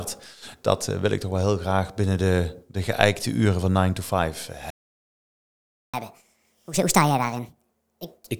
dat wil ik toch wel heel graag binnen de, de geëikte uren van 9 to 5 hebben. Hoe, hoe sta jij daarin?